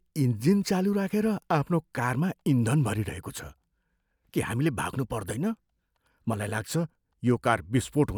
इन्जिल चालु राखेर आफ्नो कारमा इन्धन भरिरहेको छ। के हामीले भाग्नु पर्दैन? मलाई लाग्छ यो कार विस्फोट